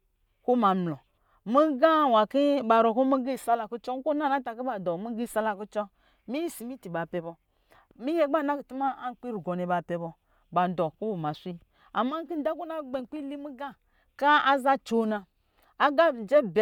kɔ ɔ ma mlɔ muga nwa kɔ ba rɔɔ kɔ muga isala kucɔ kɔ ba dɔ muga isala kucɔ minyɛ isimi ti ba pɛ bɔ minnɛ kɔ ba dɔ na kutuma nkparugɔ nɛ ba pɛ bɔ ba ma dɔ kɔ ɔma swe ama nkɔ ɔna gbɛ nkpi lu muga kɔ aza co na aga aga nyɛ